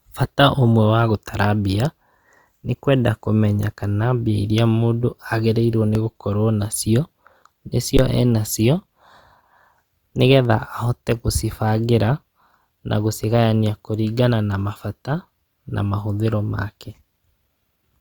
Bata ũmwe wa gũtara mbia, nĩ kwenda kũmenya kana mbia iria mũndũ agĩrĩirwo nĩ gũkorwo nacio nĩcio e nacio, nĩgetha ahote gũcibangĩra na gũcigayania kũringana na mabata na mahũthĩro make.